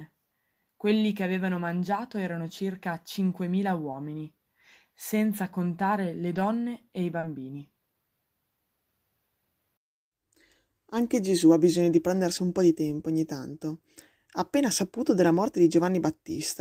quelli che avevano mangiato erano circa cinquemila uomini senza contare le donne e i bambini Anche Gesù ha bisogno di prendersi un po' di tempo ogni tanto. Ha appena saputo della morte di Giovanni Battista